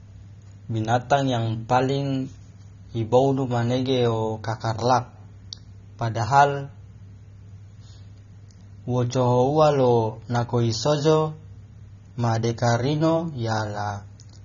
Binatang yang paling ibounu manege okakarlak padahal wo coho uwa lo nako isojo madekarino yala